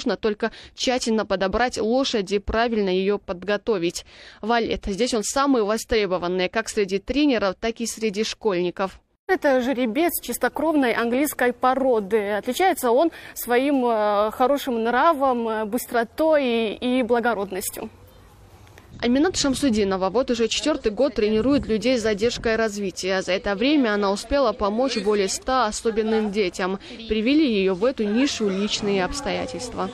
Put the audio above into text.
только тщательно подобрать лошадь и правильно ее подготовить. Валет. Здесь он самый востребованный как среди тренеров, так и среди школьников. Это жеребец чистокровной английской породы. Отличается он своим э, хорошим нравом, э, быстротой и благородностью. Аминат Шамсудинова вот уже четвертый год тренирует людей с задержкой развития. За это время она успела помочь более ста особенным детям. Привели ее в эту нишу личные обстоятельства.